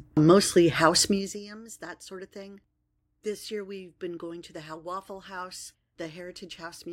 mostly house museums, that sort of thing. This year, we've been going to the Howe-Waffle House, the Heritage House